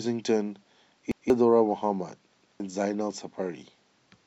Hoisington Isadhora Mohamed and Zainal Sapari